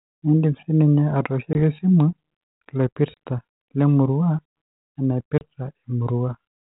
indim sininye atooshoki esimu iloipirta lemurua enaipirta emorua